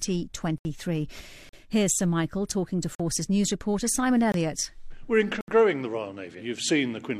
2023. Here's Sir Michael talking to Forces News reporter Simon Elliott. We're growing the Royal Navy You've seen the Queen